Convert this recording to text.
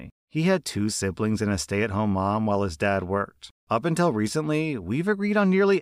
He had two siblings and a stay at home mom while his dad worked. Up until recently, we've agreed on nearly